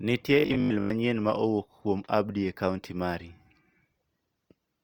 Nitiere imel manyien ma owuok kuom Abdi e a kaunt mari.